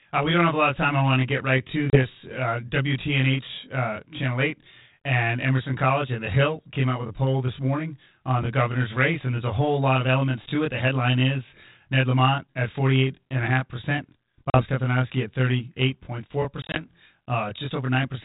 Uh, we don't have a lot of time. I want to get right to this. Uh, WTNH uh, Channel 8 and Emerson College and The Hill came out with a poll this morning on the governor's race, and there's a whole lot of elements to it. The headline is Ned Lamont at 48.5%, Bob Stefanowski at 38.4%. Uh, just over 9%